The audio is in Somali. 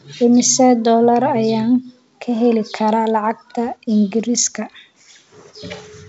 imisa dollar ayaan ka heli karaa lacagta Ingiriiska